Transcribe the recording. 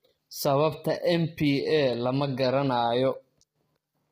Sababta MPA lama garanayo.